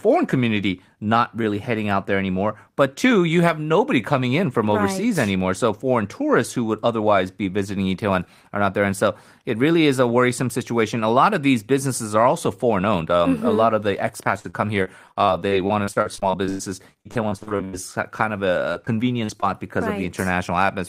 foreign community not really heading out there anymore, but two, you have nobody coming in from overseas right. anymore. So foreign tourists who would otherwise be visiting Itaewon are not there. And so it really is a worrisome situation. A lot of these businesses are also foreign owned. Um, mm-hmm. A lot of the expats that come here, uh, they want to start small businesses. Itaewon sort of is kind of a convenient spot because right. of the international atmosphere.